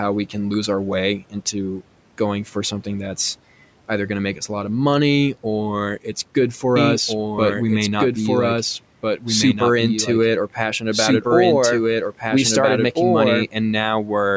how we can lose our way into going for something that's either going to make us a lot of money or it's good for us, but we may not be like super into it or passionate about it, or we started making money and now we're